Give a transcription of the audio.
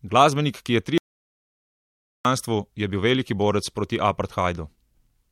Glasbenik, ki je tri izgnanstvu, je bil veliki borec proti apartheidu.